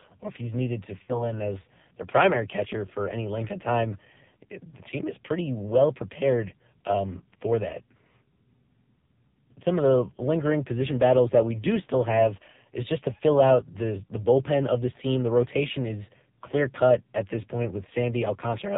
or if he's needed to fill in as their primary catcher for any length of time, the team is pretty well prepared um, for that. Some of the lingering position battles that we do still have is just to fill out the the bullpen of this team. The rotation is clear cut at this point with Sandy Alcantara,